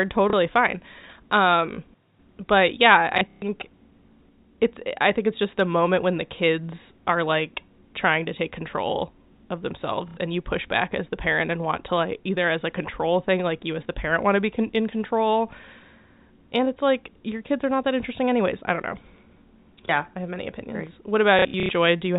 totally fine. Um, but yeah, I think it's I think it's just the moment when the kids are like trying to take control of themselves and you push back as the parent and want to like either as a control thing like you as the parent want to be con- in control and it's like your kids are not that interesting anyways i don't know yeah i have many opinions Great. what about you joy do you